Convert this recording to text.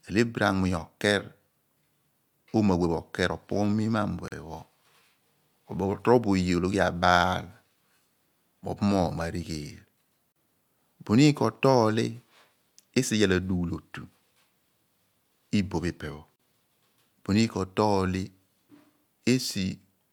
alephiri anmuny okerr oomo awe pho okar opughol miim mo amuphe pho loor esi torobo oye pho ologhi abaal mo omoom obumoony m'arigheel buniin k'otol a esi ujal adughul otu iboh pho ipe pho buniin ko tooli